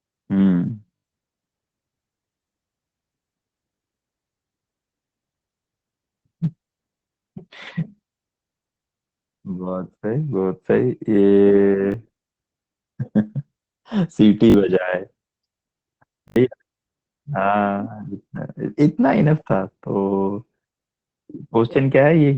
हम्म बहुत सही बहुत सही ये सीटी बजाए यही हाँ इतना इनफ था तो क्वेश्चन क्या है ये